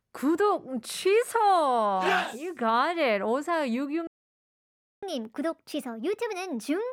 구독 취소! You got it. 5466님, 구독 취소. 유튜브는 줌바